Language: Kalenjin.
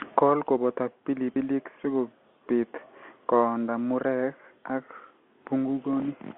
Kool koboto pilipilik sikobiit koonda murek ak pungungonik